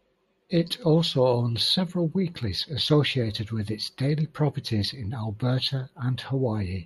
It also owns several weeklies associated with its daily properties in Alberta and Hawaii.